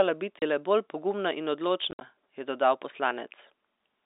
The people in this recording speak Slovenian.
biti le bolj pogumna in odločna, je dodal poslanec.